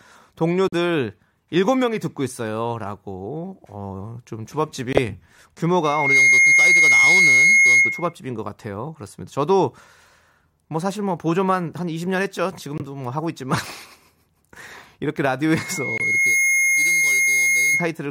동료들 7명이 듣고 있어요. 라고, 어, 좀 초밥집이 규모가 어느 정도 좀 사이즈가 나오는 그런 또 초밥집인 것 같아요. 그렇습니다. 저도 뭐 사실 뭐 보조만 한 20년 했죠. 지금도 뭐 하고 있지만. 이렇게 라디오에서 이렇게 이름 걸고 메인 타이틀을